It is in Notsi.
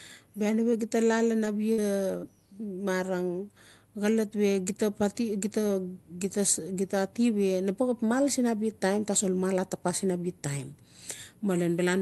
bia nave gita laa lan abia marang xolot we gita xap ati gita ati we naba xap mal sin abia taim malan bala